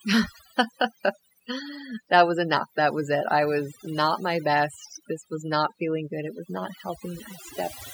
that was enough. That was it. I was not my best. This was not feeling good. It was not helping. I stepped